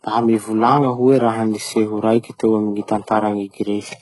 Mba mivolagna hoe raha-niseho raiky teo amy gny tantaran'i Gresy?